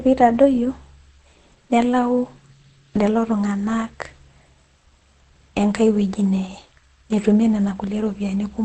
pee eitadoyio nalau lelo tunganak Enkai weji enetumie nena ropiyiani